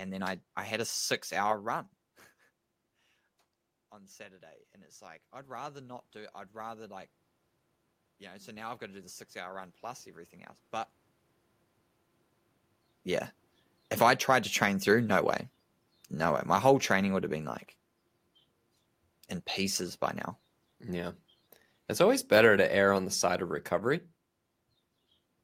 And then I I had a six hour run on Saturday, and it's like I'd rather not do. I'd rather like you know. So now I've got to do the six hour run plus everything else. But yeah, if I tried to train through, no way. No way. My whole training would have been like in pieces by now. Yeah. It's always better to err on the side of recovery.